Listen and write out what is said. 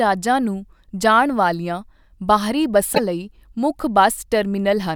ਰਾਜਾਂ ਨੂੰ ਜਾਣ ਵਾਲੀਆਂ ਬਾਹਰੀ ਬੱਸਾਂ ਲਈ ਮੁੱਖ ਬੱਸ ਟਰਮੀਨਲ